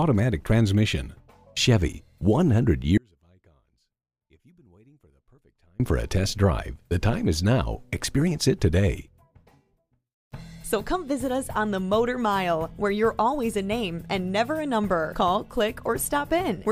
automatic transmission. Chevy, 100 years for a test drive, the time is now. Experience it today. So come visit us on the Motor Mile, where you're always a name and never a number. Call, click, or stop in. We're